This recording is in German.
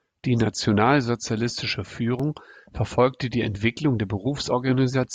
Die nationalsozialistische Führung verfolgte die Entwicklung der Berufsorganisation